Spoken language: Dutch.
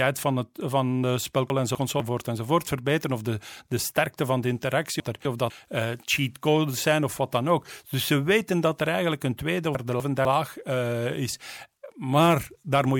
van, het, van de spelconsole enzovoort enzovoort verbeteren, of de, de sterkte van de interactie, of dat er uh, cheatcodes zijn of wat dan ook. Dus ze weten dat er eigenlijk een tweede of een derde laag eh, is. Maar daar moet